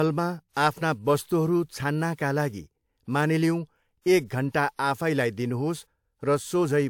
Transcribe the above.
पसलमा आफ्ना वस्तुहरू छान्नका लागि, मानिलिऊँ, एक घन्टा आफैलाई दिनुहोस् र सोझै